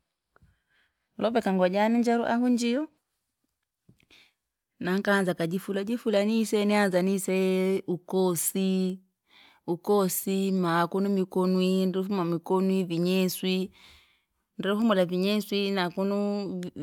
loveka ngoo jani njeru ahu njiyo, nankaza kajifula jifula! Nisee nianza nisee ukosi, ukosi maakunu imikonwi, ndirifuma mikonwi vinyeswi, ndri humula vinyeswi na kunu